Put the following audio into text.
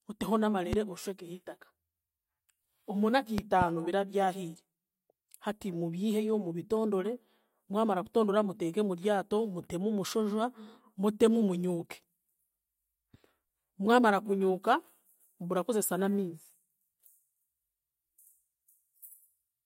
oteho n'amareere oshwekeho itaka. Omunaku itaano birabyahiire, hati mubyiheyo mubitondore mwamara kutondora muteeke muryato, muteme omushojwa mutemu munyuuke. Mwamara kunyuuka, murakozesa n'amaizi.